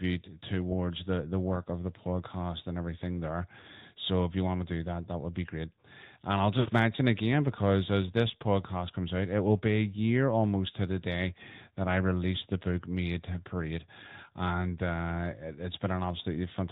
towards the, the work of the podcast and everything there. So if you want to do that, that would be great. And I'll just mention again, because as this podcast comes out, it will be a year almost to the day that I released the book Made period. And uh, it, has been an absolutely